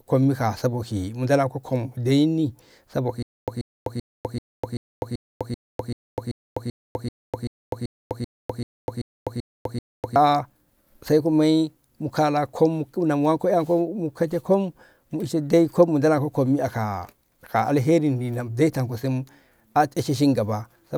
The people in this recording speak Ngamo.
kom fa saboki mu dolanko kom dayinni saboki kaa'a sai ka muyi mu kala kom na mu wanko ƴanko mu keje kom mu ishe dai kom mu dolonko ko kom a kaa alherinni na mu daitanko mu eshe cingaba